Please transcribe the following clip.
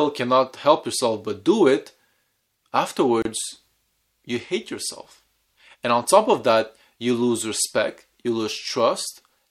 cannot help yourself but do it, afterwards you hate yourself. And on top of that, you lose respect, you lose trust,